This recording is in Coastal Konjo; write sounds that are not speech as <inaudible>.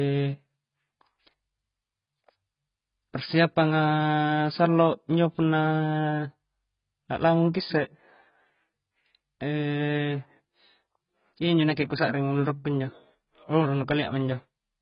<hesitation> persiapanga sallo injo punna la'lamung ki isse <hesitation> iyanjo kusa'ring menuru'ku injo rannu kalia ma injo.